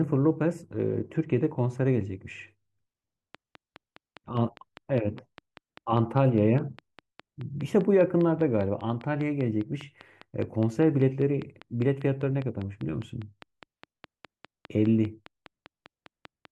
Lopez e, Türkiye'de konsere gelecekmiş. A- evet Antalya'ya. İşte bu yakınlarda galiba Antalya'ya gelecekmiş. E, konser biletleri bilet fiyatları ne kadarmış biliyor musun? 50.